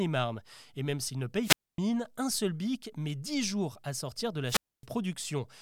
Seine-et-Marne. Et même s'ils ne payent mine, un seul Bic met 10 jours à sortir de la production.